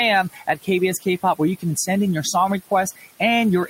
gram at KBS Kpop, where you can send in your song requests and your